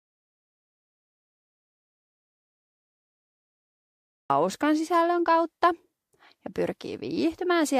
vaikuttajaa hauskan sisällön kautta – ja pyrkii viihtymään siellä